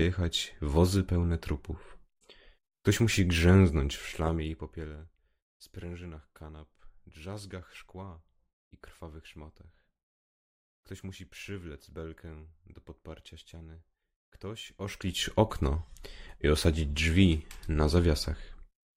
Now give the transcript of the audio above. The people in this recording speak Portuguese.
przejechać wozy pełne trupów. Ktoś musi grzęznąć w szlamie i popiele, sprężynach kanap, drzazgach szkła i krwawych szmatach. Ktoś musi przywlec belkę do podparcia ściany, ktoś oszklić okno i osadzić drzwi na zawiasach